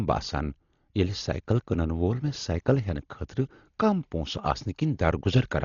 باسان ییٚلہ سایکل کٕنن وول مےٚ سایکل ہٮ۪نہٕ خٲطرٕ کم پونٛسہٕ آسنہٕ کِنۍ درگُزر كران